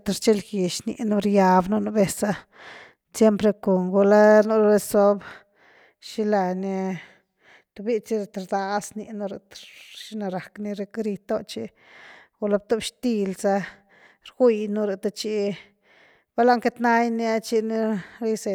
rchilgysh ninu riabnu nu vez ah, siempre cun gula nu ah rsob shilany tubichizy a rdaz ninu lath shina rakni herid doo chi gula tobshitilza’ rguinury te chi val lani kat nania chini gyseny